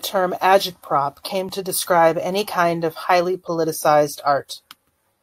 term "agitprop" came to describe any kind of highly politicized art.